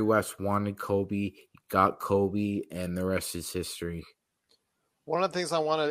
West wanted Kobe, got Kobe, and the rest is history. One of the things I want